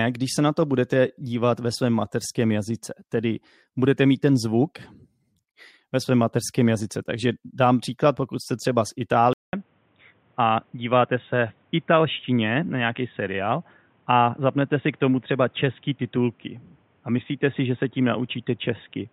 je, když se na to budete dívat ve svém materském jazyce, tedy budete mít ten zvuk ve svém materském jazyce. Takže dám příklad, pokud jste třeba z Itálie a díváte se v italštině na nějaký seriál a zapnete si k tomu třeba český titulky a myslíte si, že se tím naučíte česky.